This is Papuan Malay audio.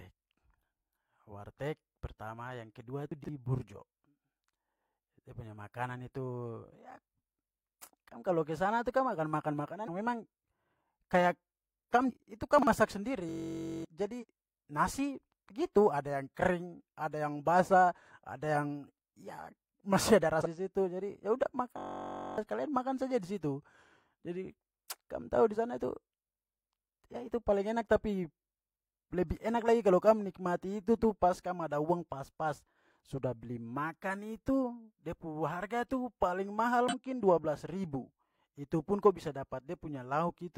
warteg, pertama, yang kedua tu di burjo. Dia punya makanan itu ya kam kalo ke sana tu kam akan makan makanan yang memang kayak kam itu kam masak sendiri. Jadi nasi begitu ada yang kering, ada yang basah, ada yang ya masih ada di situ. Jadi ya udah makan Kalian makan saja di situ. Jadi kam tahu di sana tu ya itu paling enak tapi lebih enak lagi kalo kam nikmati itu tu pas kam ada uang pas-pas. Sudah beli makan itu da pu harga tu paling mahal mungkin dua belas ribu. Itu pun ko bisa dapat de punya lauk itu